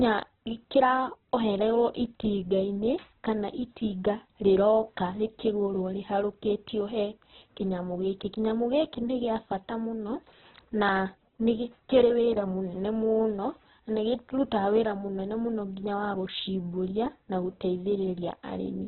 kĩrohererwo itinga-inĩ, kana itinga rĩroka rĩkĩgũrwo rĩharũkitio he kĩnyamũ gĩkĩ, kĩnyamũ gĩkĩ nĩ gĩa bata mũno, na nĩ kĩrĩ wĩra mũnene mũno, nĩ kĩrutaga wĩra mũnene mũno nginya wa gũcimbũria na gũteithĩrĩria arĩmi.